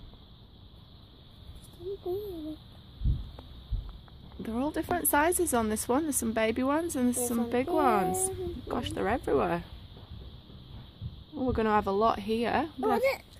They're all different sizes on this one. There's some baby ones and there's, there's some, big ones. Gosh, they're everywhere. Well, we're going to have a lot here. Oh,